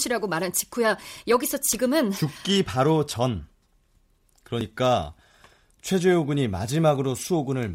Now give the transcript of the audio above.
말한 직후야. 여기서 지금은 죽기 바로 전. 그러니까 최재호 군이 마지막으로 수호 군을